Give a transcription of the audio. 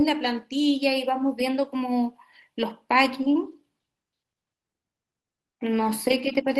la plantilla y vamos viendo como los packing. No sé qué te